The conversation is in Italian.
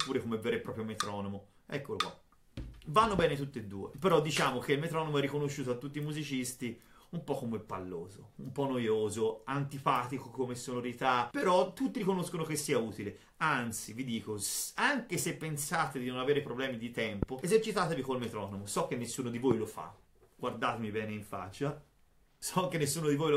oppure come vero e proprio metronomo. Eccolo qua. Vanno bene tutti e due, però diciamo che il metronomo è riconosciuto a tutti i musicisti un po' come palloso, un po' noioso, antipatico come sonorità, però tutti riconoscono che sia utile. Anzi, vi dico, anche se pensate di non avere problemi di tempo, esercitatevi col metronomo. So che nessuno di voi lo fa. Guardatemi bene in faccia. So che nessuno di voi lo